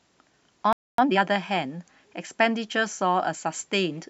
on the other hand expenditure saw a sustained